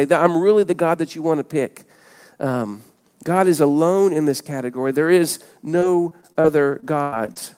I'm really the God that you want to pick. Um, God is alone in this category. There is no other gods.